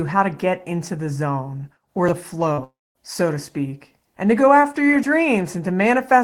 how to get into the zone or the flow, so to speak and to go after your dreams and to manifest